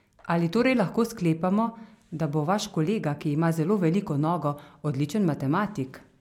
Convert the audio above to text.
Ali torej lahko sklepamo, da bo vaš kolega, ki ima zelo veliko nogo, odličen matematik?